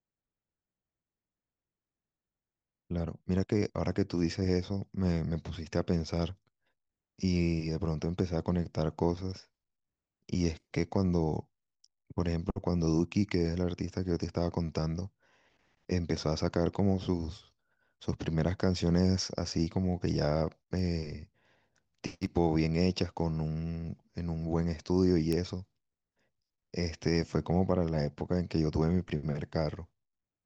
Claro, mira que ahora que tú dices eso, me, me pusiste a pensar y de pronto empecé a conectar cosas. Y es que cuando, por ejemplo, cuando Duki, que es el artista que yo te estaba contando, empezó a sacar como sus, sus primeras canciones así como que ya eh, tipo bien hechas, con un, en un buen estudio y eso Este, fue como para la época en que yo tuve mi primer carro.